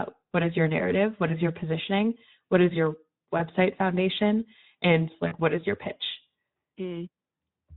what is your narrative, what is your positioning, what is your website foundation, and like what is your pitch. Mm.